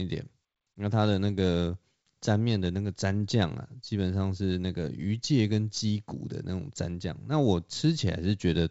一点。那它的那个沾面的那个沾酱啊，基本上是那个鱼介跟鸡骨的那种沾酱。那我吃起来是觉得